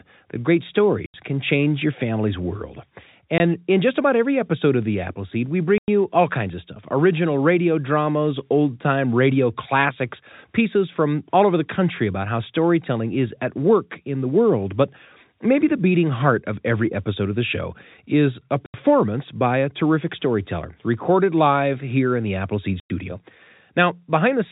that great stories can change your family's world. And in just about every episode of The Appleseed, we bring you all kinds of stuff original radio dramas, old time radio classics, pieces from all over the country about how storytelling is at work in the world. But Maybe the beating heart of every episode of the show is a performance by a terrific storyteller, recorded live here in the Appleseed studio. Now, behind the